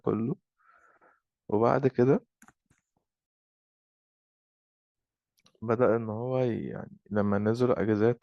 كله وبعد كده بدأ إن هو ي- يعني لما نزلوا أجازات